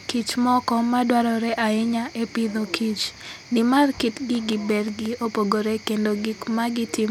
kich moko ma dwarore ahinya e Agriculture and Food, nimar kitgi gi bergi opogore kendo gik ma gitimo